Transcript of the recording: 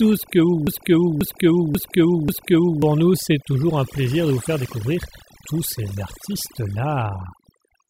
tout ce que vous Pour nous, c'est toujours un plaisir de vous faire découvrir tous ces artistes-là.